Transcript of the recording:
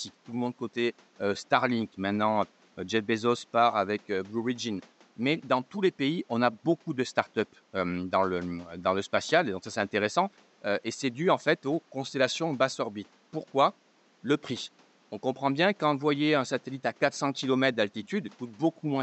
tout le monde côté Starlink, maintenant Jeff Bezos part avec Blue Origin. Mais dans tous les pays, on a beaucoup de startups dans, le, spatial, et donc ça c'est intéressant. et c'est dû en fait aux constellations basse orbite. Pourquoi Le prix. On comprend bien qu'envoyer un satellite à 400 km d'altitude coûte beaucoup moins